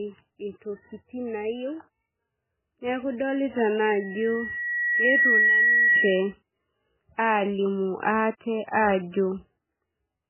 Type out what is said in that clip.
ntokitin nayieu neaku idolita ajo eetuo niche